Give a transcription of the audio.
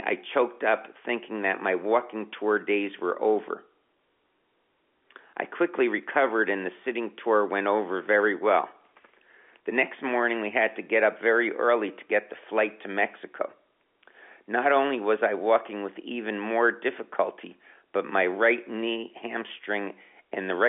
I choked up thinking that my walking tour days were over. I quickly recovered and the sitting tour went over very well. The next morning, we had to get up very early to get the flight to Mexico. Not only was I walking with even more difficulty, but my right knee, hamstring, and the